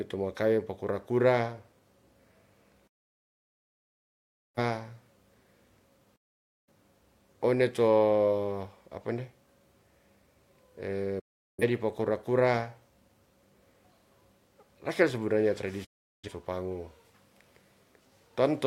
to makaweng po kura kuraone kura one to apa ne jadi po kura kura rakel sebenarnya tradisi to pangu. Ton to